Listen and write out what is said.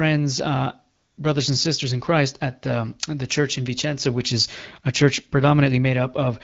friends. Uh, brothers and sisters in Christ at um, the, the church in Vicenza, which is a church predominantly made up of